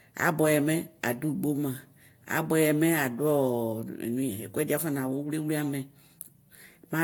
asuɛyɛ mɛ adʋ gboma abʋɛyɛ mɛ adʋ ɛkʋɛdɩ afɔnawʋ ʋlɩwlɩ amɛ ba